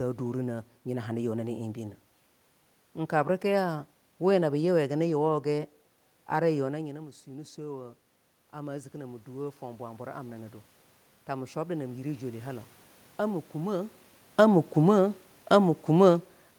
ka durineh nyina hani yui nane enbineh enkabrikiya we nab yuwe gi nii yuwogi ara yuna nyina mii sue nii swowoh ar ma zii kina mii duwa forbwabur amninii du tah mii shwabida nam yirii jwoleh halau amii kumeh amii kumeh amii kumeh